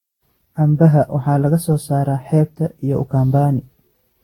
Cambaha waxaa laga soo saaraa Xeebta iyo Ukambani.